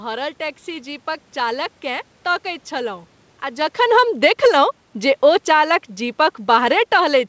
भरल टैक्सी जीपक चालककेँ तकैत छलहुँ आ जखन हम देखलहुँ जे ओ चालक जीपक बाहरे टहलैत छल